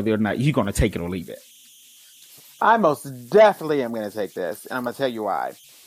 whether or not you're gonna take it or leave it. I most definitely am gonna take this, and I'm gonna tell you why.